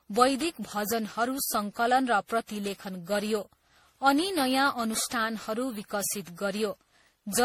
वैदिक भजनहरू सङ्कलन र प्रतिलेखन गरियो अनि नयाँ अनुष्ठानहरू विकसित गरियो